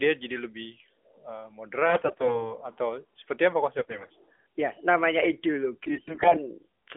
dia jadi lebih uh, moderat atau atau seperti apa konsepnya mas? Ya namanya ideologi itu kan